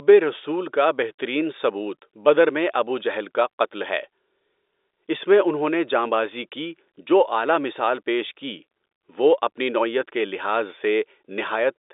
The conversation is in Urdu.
رسول کا بہترین ثبوت بدر میں ابو جہل کا قتل ہے۔ اس میں انہوں نے جانبازی کی جو اعلیٰ مثال پیش کی وہ اپنی نوعیت کے لحاظ سے نہایت